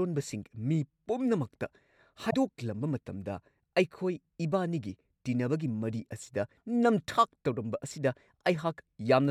ꯑꯔꯣꯟꯕꯁꯤꯡ ꯃꯤ ꯄꯨꯝꯅꯃꯛꯇ ꯍꯥꯏꯗꯣꯛꯂꯝꯕ ꯃꯇꯝꯗ ꯑꯩꯈꯣꯏ ꯏꯕꯥꯅꯤꯒꯤ ꯇꯤꯟꯅꯕꯒꯤ ꯃꯔꯤ ꯑꯁꯤꯗ ꯅꯝꯊꯥꯛ ꯇꯧꯔꯝꯕ ꯑꯁꯤꯗ ꯑꯩꯍꯥꯛ ꯌꯥꯝꯅ